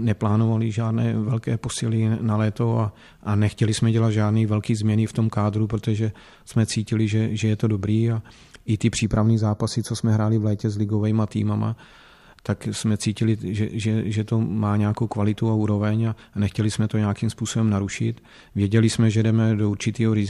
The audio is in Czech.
neplánovali žádné velké posily na léto a, a nechtěli jsme dělat žádné velké změny v tom kádru, protože jsme cítili, že, že je to dobrý a, i ty přípravné zápasy, co jsme hráli v létě s ligovými týmama, tak jsme cítili, že, že, že to má nějakou kvalitu a úroveň a nechtěli jsme to nějakým způsobem narušit. Věděli jsme, že jdeme do určitého